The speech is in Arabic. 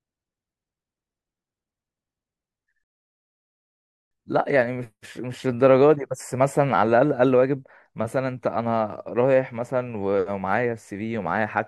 لا يعني مش مش الدرجة دي بس مثلا على الأقل أقل واجب مثلا أنت أنا رايح مثلا و- ومعايا السي في ومعايا